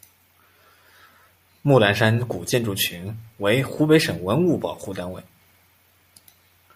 木兰山古建筑群为湖北省文物保护单位。